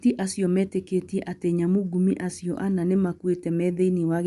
acio metĩkĩtie atĩ nyamũngumĩ acio ana nĩ makuĩte me thĩinĩ wa